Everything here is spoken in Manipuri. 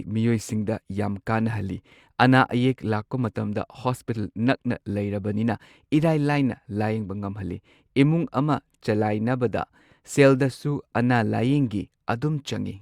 ꯃꯤꯑꯣꯏꯁꯤꯡꯗ ꯌꯥꯝ ꯀꯥꯟꯅꯍꯜꯂꯤ ꯑꯅꯥ ꯑꯌꯦꯛ ꯂꯥꯛꯄ ꯃꯇꯝꯗ ꯍꯣꯁꯄꯤꯇꯥꯜ ꯅꯛꯅ ꯂꯩꯔꯕꯅꯤꯅ ꯏꯔꯥꯏ ꯂꯥꯏꯅ ꯂꯥꯌꯦꯡꯕ ꯉꯝꯍꯜꯂꯤ ꯏꯃꯨꯡ ꯑꯃ ꯆꯂꯥꯏꯅꯕꯗ ꯁꯦꯜꯗꯁꯨ ꯑꯅꯥ ꯂꯥꯌꯦꯡꯒꯤ ꯑꯗꯨꯝ ꯆꯪꯉꯤ꯫